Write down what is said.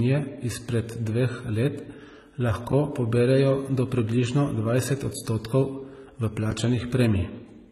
izpred dveh let lahko poberejo do približno dvajset odstotkov vplačanih premij.